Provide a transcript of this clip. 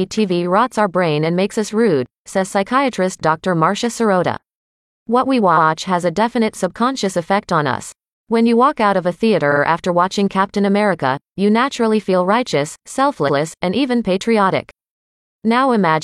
TV rots our brain and makes us rude, says psychiatrist Dr. Marcia Sirota. What we watch has a definite subconscious effect on us. When you walk out of a theater after watching Captain America, you naturally feel righteous, selfless, and even patriotic. Now imagine